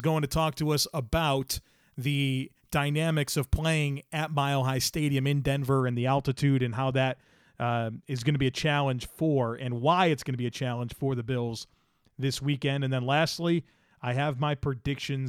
going to talk to us about the dynamics of playing at Mile High Stadium in Denver and the altitude and how that uh, is going to be a challenge for and why it's going to be a challenge for the Bills this weekend. And then lastly, I have my predictions